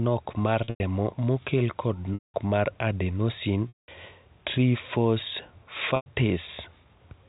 nok mar remo mokel kod mar Adenosine triphosphatase.